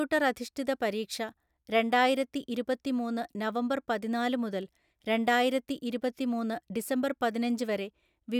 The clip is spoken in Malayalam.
കമ്പ്യൂട്ടറധിഷ്ഠിത പരീക്ഷ രണ്ടായിരത്തിഇരുപത്തിമൂന്നു നവംബർ പതിനാലു മുതൽ രണ്ടായിരത്തിഇരുപത്തിമൂന്നു ഡിസംബർ പതിനഞ്ച് വരെ